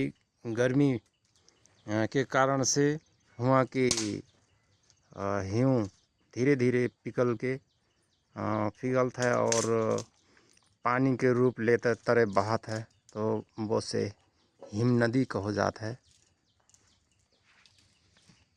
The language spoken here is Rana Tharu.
गर्मी के कारण से हुंआ कि हिउँ धिरे धिरे पिकलके पिकलतहय और पानीके रुप लेतय तरे बहत हय और बोसे हिम नदि कहो जात हय ।